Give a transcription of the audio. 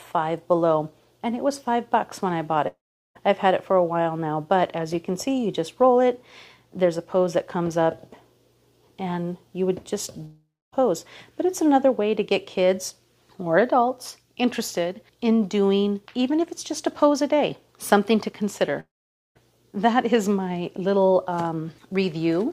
Five Below, and it was five bucks when I bought I've had it for a while now, but as you can see, you just roll it. There's a pose that comes up, and you would just pose. But it's another way to get kids or adults interested in doing, even if it's just a pose a day, something to consider that is my little um, review